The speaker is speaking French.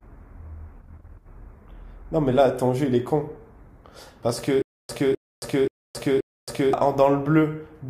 Non, mais là, ton jeu, il est con. Parce que en- dans le bleu.